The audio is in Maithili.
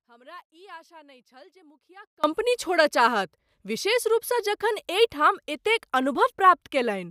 कम्पनी छोड़य चाहत, विशेष रूपसँ जखन एहि ठाम एतेक अनुभव प्राप्त कयलनि ।